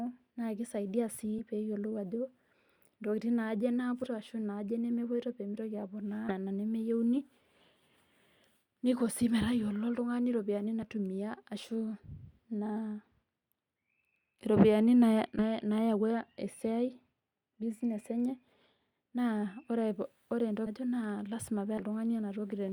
naakeisaidia sii peeyiolou ajo intokitin naaje napuoito ashu naaje nemepuoito peemeitoki aponaa nena nemeyouni. Neiko sii metayiolo oltung'ani ropiani naitumia ashu naa iropiani naah nayauwa esiai business enye naa ore entoki najo naa lasima peata oltung'ani enatoki